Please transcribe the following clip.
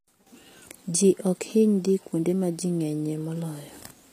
Ji ok hiny dhi kuonde ma ji ng'enyie moloyo.